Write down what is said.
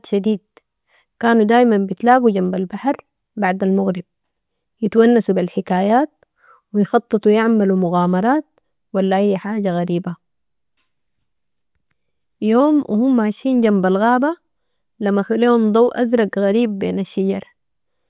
شديد. كانوا دايماً بتلاقوا جنب البحر بعد المغرب يتونسوا بالحكايات ويخططوا يعملوا مغامرات ولا أي حاجة غريبة، يوم و هم ماشيين جنب الغابة لمحوا ليهم ضوء أزرق غريب بين الشجر